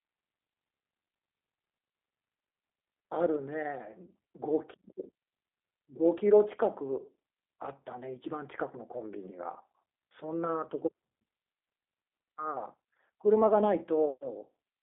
あるね、5キ、5キロ近くあったね、一番近くのコンビニが。そんなところが、車がないと、